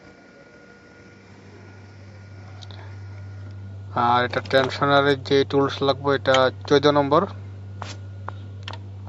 আর এটা টেনশনারের যে টুলস লাগবে এটা চোদ্দ নম্বর